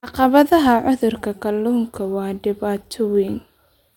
Caqabadaha cudurka kalluunka waa dhibaato weyn.